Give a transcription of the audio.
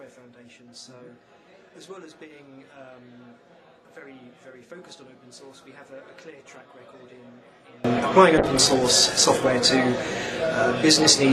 Foundation. So, mm-hmm. as well as being um, very, very focused on open source, we have a, a clear track record in, in, applying open source software to uh, business needs,